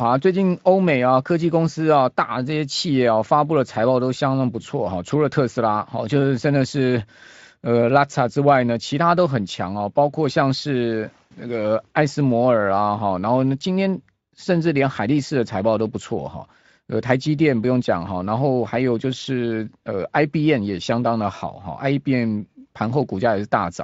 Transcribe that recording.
华。最近欧美啊，科技公司啊，大这些企业啊，发布的财报都相当不错哈。除了特斯拉，好，就是真的是呃拉萨之外呢，其他都很强哦。包括像是那个艾斯摩尔啊，哈，然后呢，今天甚至连海力士的财报都不错哈。呃，台积电不用讲哈，然后还有就是呃，IBM 也相当的好哈，IBM。盘后股价也是大涨，